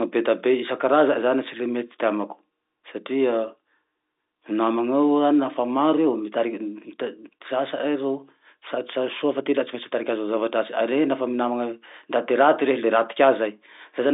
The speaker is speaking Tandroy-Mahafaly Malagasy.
be da be isakarazany zane tsy le mety ty amako, satria namaneo nafa maro io mitariky ty sasae ro sady sarotse oa fa ty ilày tsy maintsy mitarike amy zava-dratsy, ary iha lafa minamane ndaty rate le ratse ka zay, zay zane